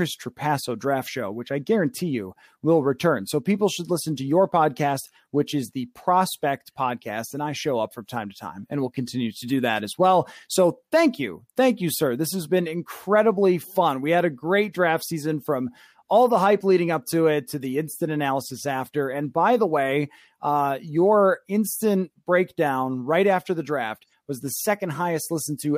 Chris Trapasso draft show, which I guarantee you will return. So people should listen to your podcast, which is the Prospect Podcast. And I show up from time to time and will continue to do that as well. So thank you. Thank you, sir. This has been incredibly fun. We had a great draft season from all the hype leading up to it to the instant analysis after. And by the way, uh, your instant breakdown right after the draft was the second highest listened to